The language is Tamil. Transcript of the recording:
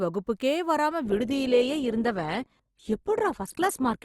வகுப்புக்கே வராம விடுதியிலேயே இருந்தவன் எப்டிடா ஃபர்ஸ்ட் க்ளாஸ் மார்க்